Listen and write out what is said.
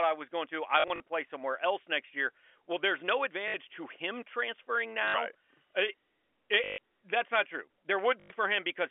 I was going to. I want to play somewhere else next year. Well, there's no advantage to him transferring now. Right. Uh, it, that's not true. There would for him because